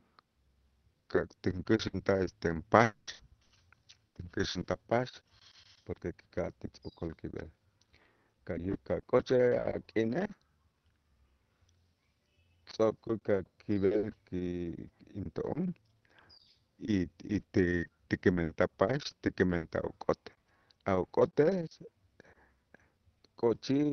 ka'-ka'-ka' tinkäxäntaj esten pax tinkäxäntaj pax porque kika'aj ti tz'o'kol kib'el, ka' yuk a' kochej a' k'inej tz'okuk a' kib'el ki into'on y y ti- tikimentaj pax tikimentaj ok'ot a' ok'otej kuchij